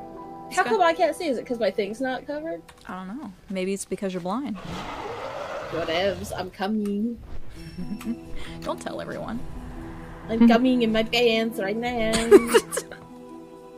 It's How come I can't see? Is it because my thing's not covered? I don't know. Maybe it's because you're blind. Whatevs, I'm coming. don't tell everyone. I'm coming in my pants right now.